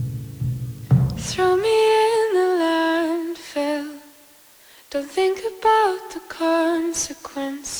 Throw me in the landfill. Don't think about the consequences.